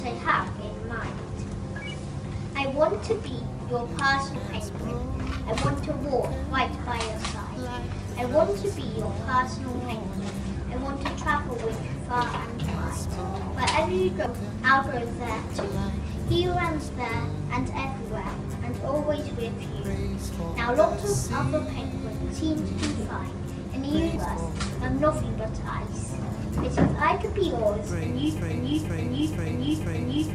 I have in mind. I want to be your personal penguin. I want to walk right by your side. I want to be your personal penguin. I want to travel with you far and wide. Wherever you go, I'll go there too. He runs there and everywhere and always with you. Now lots of other penguins seem to be fine in the universe I'm nothing but ice. But if I could be yours and you could world